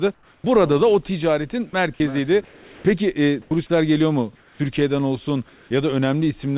Burada da o ticaretin merkeziydi. Peki e, turistler geliyor mu? Türkiye'den olsun ya da önemli isimler